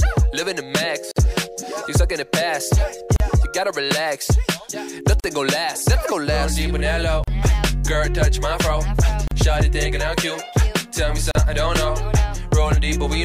Living the max. You stuck in the past. You gotta relax. Nothing gon' last. Nothing gon' last. Deep in Girl, touch my fro. Shawty thinking I'm cute. Tell me something I don't know. Rollin' deep, but we